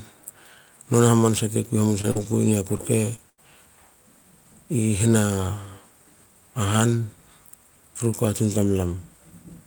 noni hamansa tekui hamanse ngukui niaku rke i hna han tru katun tamlam